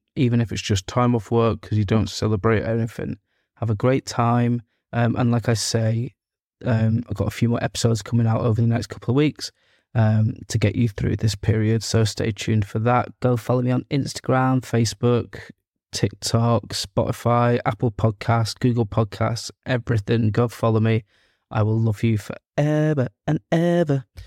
even if it's just time off work because you don't celebrate anything. Have a great time. Um, and like I say, um, I've got a few more episodes coming out over the next couple of weeks um, to get you through this period. So stay tuned for that. Go follow me on Instagram, Facebook, TikTok, Spotify, Apple Podcasts, Google Podcasts, everything. Go follow me. I will love you forever and ever.